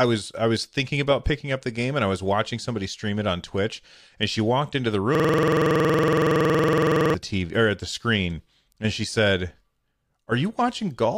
I was I was thinking about picking up the game and I was watching somebody stream it on Twitch and she walked into the room the TV or at the screen and she said, "Are you watching